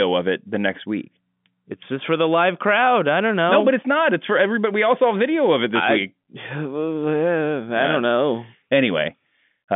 of it the next week, it's just for the live crowd. I don't know. No, but it's not. It's for everybody. We all saw video of it this I, week. I don't know. Anyway,